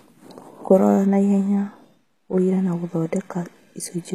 Kũrora na ihenya ũira na gũthondeka icunjĩ